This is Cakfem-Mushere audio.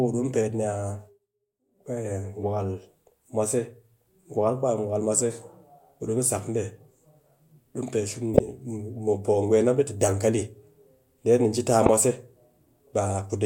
mu pet ni a gwakal ku mwase, gwakal ku a gwakal mwase, ɗi mu pet shum ni mɨ poo gwen mop ɗi te dangkali, dee ni jee ta a mwase, ba a ku di